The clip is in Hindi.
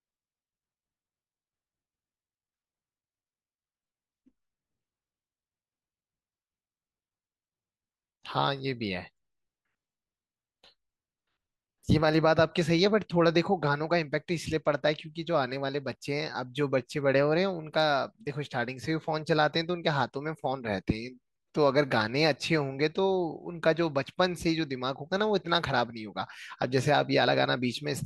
हाँ ये भी है ये वाली बात आपकी सही है बट थोड़ा देखो गानों का इम्पैक्ट इसलिए पड़ता है क्योंकि जो आने वाले बच्चे हैं अब जो बच्चे बड़े हो रहे हैं उनका देखो स्टार्टिंग से ही फोन चलाते हैं तो उनके हाथों में फोन रहते हैं तो अगर गाने अच्छे होंगे तो उनका जो बचपन से जो दिमाग होगा ना वो इतना खराब नहीं होगा अब जैसे आप ये वाला गाना बीच में